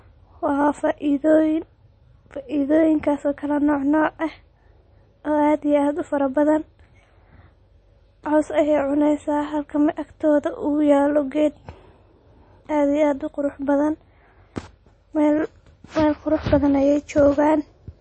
waa faidoyin, faidoyinkas oo kala nocnoc eh aad iyo aad ufarabadhan, coos ayay cuneysa halka agtoda nah yalo ged aad uqurax badhan mel qurax badhan ayay jogan.